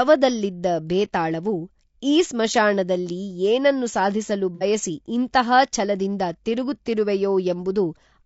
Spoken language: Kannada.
ಶವದಲ್ಲಿದ್ದ ಭೇತಾಳವು ಈ ಸ್ಮಶಾನದಲ್ಲಿ ಏನನ್ನು ಸಾಧಿಸಲು ಬಯಸಿ ಇಂತಹ ಛಲದಿಂದ ತಿರುಗುತ್ತಿರುವೆಯೋ ಎಂಬುದು